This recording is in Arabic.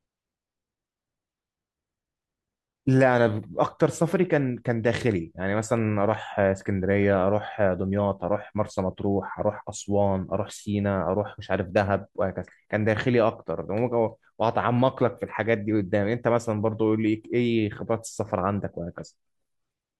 لا انا ب- اكتر سفري كان كان داخلي يعني مثلا اروح اسكندريه اروح دمياط اروح مرسى مطروح اروح اسوان اروح سينا اروح مش عارف دهب وهكذا كان داخلي اكتر ممكن- وهتعمق لك في الحاجات دي قدام انت مثلا برضو يقول لي ايه خبرات السفر عندك وهكذا